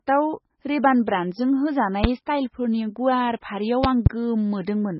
हाटआव Ray Ban ब्रान्डजों होजानाय स्टाइलफोरनि गुवार फारियाव आं गोमोदोंमोन!